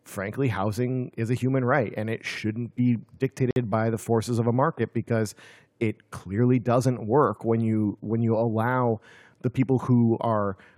frankly, housing is a human right, and it shouldn't be dictated by the forces of a market because it clearly doesn't work when you when you allow the people who are